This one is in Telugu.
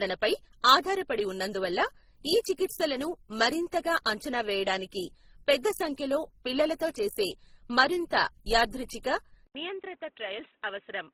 నిర్ధారణపై ఆధారపడి ఉన్నందువల్ల ఈ చికిత్సలను మరింతగా అంచనా వేయడానికి పెద్ద సంఖ్యలో పిల్లలతో చేసే మరింత యాదృచ్ఛిక, నియంత్రిత ట్రయల్స్ అవసరం.